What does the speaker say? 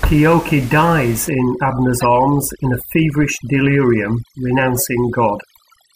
Keoki dies in Abner's arms in a feverish delirium, renouncing God.